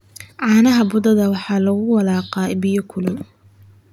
caanaha budada ah waxaa lagu walaaqaa biyo kulul